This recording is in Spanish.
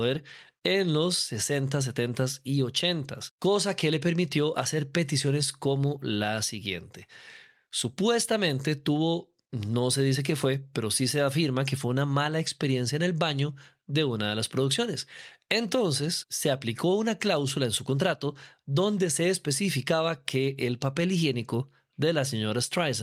poder en los 60, 70 s y 80, cosa que le permitió hacer peticiones como la siguiente. Supuestamente tuvo no se dice que fue, pero sí se afirma que fue una mala experiencia en el baño de una de las producciones. Entonces, se aplicó una cláusula en su contrato donde se especificaba que el papel higiénico de la señora Streisand